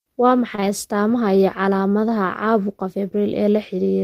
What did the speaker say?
Waa maxay astamaha iyo calaamadaha caabuqa Febrile ee la xidhiidha